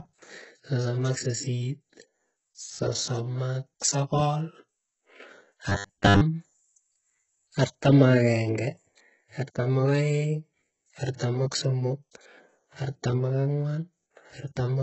sosom ak sisit, sosom ak sokol, artam. artam ak ageng'e artam ak aeng, artam ak somok, artam ak angwan, artam